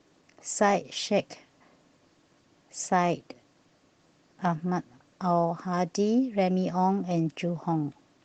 Syed Sheikh Syed Ahmad Al Hadi Remy Ong and Zhu Hong